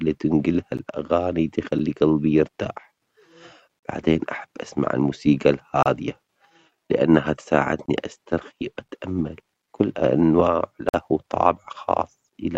التنقل الأغاني تخلي جلبي يرتاح، بعدين أحب أسمع الموسيجى الهادية لأنها تساعدني أسترخي أتأمل، كل أنواع له طعم خاص